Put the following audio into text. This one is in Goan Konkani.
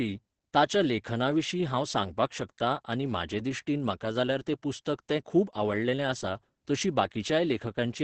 ताच्या लेखना विशीं हांव सांगपाक शकतां आनी म्हाजे दिश्टीन म्हाका जाल्यार तें पुस्तक तें खूब आवडलेलें आसा, तशी बाकीच्याय लेखकांचीं